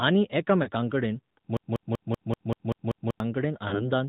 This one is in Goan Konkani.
आनी एकामेकांकडेन, एकामेकांकडेन आनंदान